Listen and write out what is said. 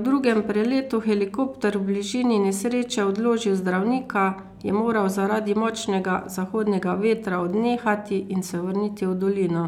drugem preletu helikopter v bližini nesreče odložil zdravnika, je moral zaradi močnega zahodnega vetra odnehati in se vrniti v dolino.